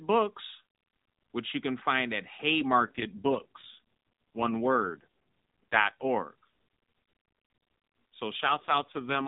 Books, which you can find at haymarketbooks, one word, dot org. So shouts out to them